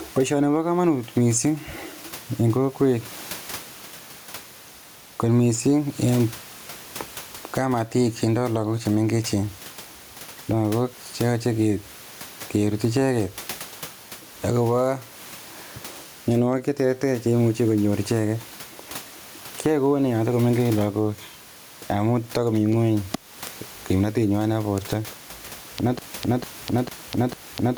Boishoni kobokomonut mising en kokwet kot mising en kamatik chetindo lokok chemeng'echen, lakok cheyoche kerut icheket akobo mionwokik cheterter cheimuche konyor icheket, kiyoe kouni yon tokomeng'ech lokok amun takomi ng'weny kimnotenywan nebo borto, noton